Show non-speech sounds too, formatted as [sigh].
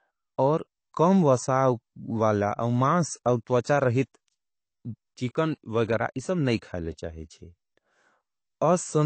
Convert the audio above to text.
और कम वसाव [hesitation] वाला और मास और [hesitation] तवचा रहित [hesitation] चिकन वगरा इससे नहीं खायल चाहेचे।